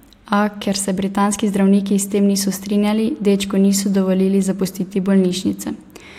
A, ker se britanski zdravniki s tem niso strinjali, dečku niso dovolili zapustiti bolnišnice.